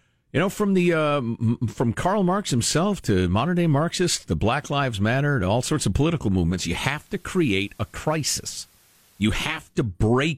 You know, from the uh, from Karl Marx himself to modern day Marxists, the Black Lives Matter, to all sorts of political movements, you have to create a crisis. You have to break